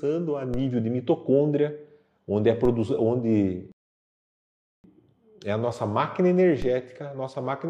pensando a nível de mitocôndria, onde é, onde é a nossa máquina energética. A nossa máquina